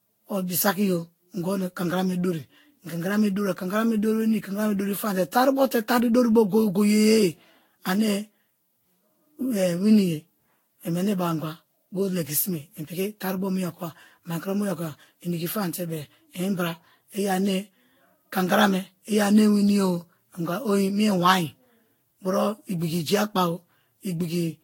o ibise-ki o, ingwa o kangara me dori, i kangara me dori o kangara me dori wenii famate tari bo te tari dori famabo goye-goye ane winni ye, i meni bereba igwabo legi sime, tari bo yea okiba, mai kraa mabo yea okiba, i diki famate bebe-e inbra i yeri ane kangara me i yeri ane wini ye-o ingwa sin me-e wain buro igbidi joi akpa o igbidi